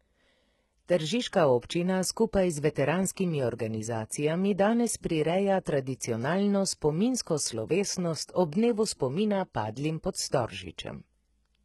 Tržiška občina skupaj z veteranskimi organizacijami danes prireja tradicionalno spominsko slovesnost ob Dnevu spomina padlim pod Storžičem.